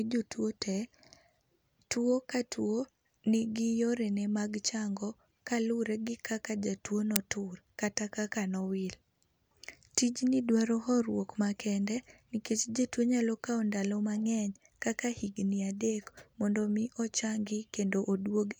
jotuo tee, tuo ka tuo nigi yorene mag chango kaluwore gi kaka jatuo notur kata kaka nowil. Tijni dwaro horuok makende, nikech jatuo nyalo kawo ndalo mang'eny kaka higni adek mondo mii ochangi mondo oduog